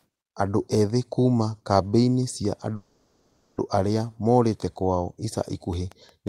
Andũ ethĩ kuuma kambĩinĩcia andũ arĩa morite kwao ica ikũhĩ nĩmanyitanĩre